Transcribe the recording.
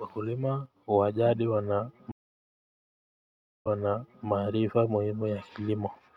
Wakulima wa jadi wana maarifa muhimu ya kilimo.